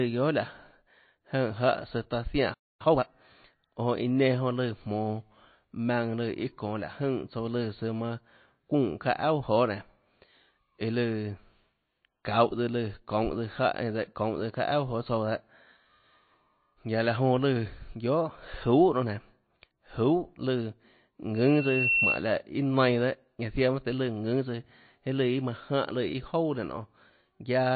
guiohà láhå jønè jáhã søã taã zianè jouà pahâ jonã iã nenã jonã lùã jmonå maønã iã lùã iâ çonå láhå jønè tsouâ lùã søã manã çuunè çaâ auà joâå nénå iã lùã çauhå tsøã lùã çounhå tsøã jáhã eínã dehâ çonhå tsøã çaâ auà joê tsouã ñanã laå jonã lùã duiohà juhà nonê nénå juhà lùã ðùnâ tsøã jmánhå láhå iã nainã dehâ ñanã ziaã mønâ tøhê lùã ðùnâ tsøã iâ lùã iâ manã jánhã iâ lùã iâ jouà nenã nonê guiaâ